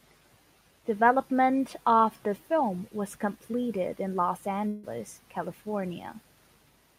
Development of the film was completed in Los Angeles, California.